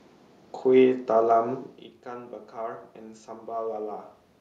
Kueh Talam Ikan Bakar and Sambal Lala